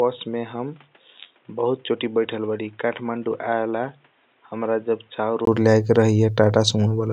बस मे हम बहुत चोटी बैठाल बारी काठमाडौं आयल हाम्रा चाउर ओउर लियाके रहैया टाटा सूमो वाला